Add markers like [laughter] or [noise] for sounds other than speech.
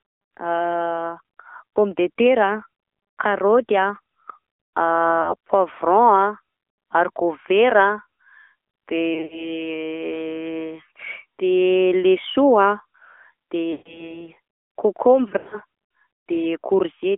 [hesitation] pomme de terre a, caroty a, [hesitation] poivron a, haricot vert a, de [hesitation] de lesoa, de [hesitation] cocombre a, de kôrzety.